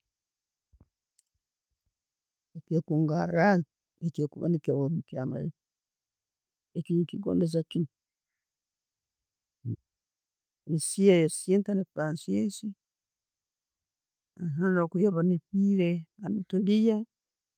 Echikungarayo